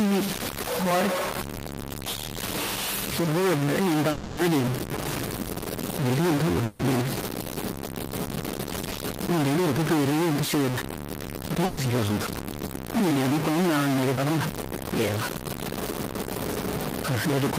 cûronuŋo neere ini ginna geeniŋ, ini daguma geeniŋ. Ille ini zuntu ciiŋare ini zuntu ciiŋare der nîsi ncoo zuntu. Nîsi njenne koono ini naana neere daguma geeniŋ. Agu neere